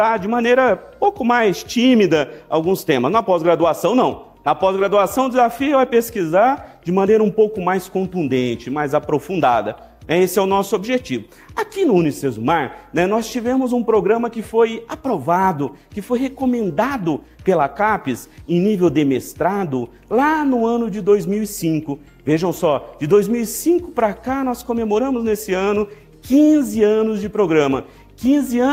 de maneira pouco mais tímida alguns temas. Na pós-graduação, não. Na pós-graduação, o desafio é pesquisar de maneira um pouco mais contundente, mais aprofundada. É, esse é o nosso objetivo. Aqui no Unicesumar, né, nós tivemos um programa que foi aprovado, que foi recomendado pela CAPES em nível de mestrado lá no ano de 2005. Vejam só, de 2005 para cá nós comemoramos nesse ano 15 anos de programa. 15